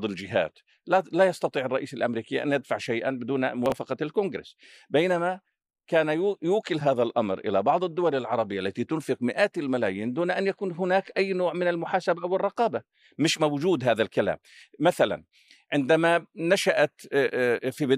الجهات لا, لا يستطيع الرئيس الأمريكي أن يدفع شيئا بدون موافقة الكونغرس بينما كان يوكل هذا الامر الى بعض الدول العربيه التي تنفق مئات الملايين دون ان يكون هناك اي نوع من المحاسبه او الرقابه، مش موجود هذا الكلام. مثلا عندما نشأت في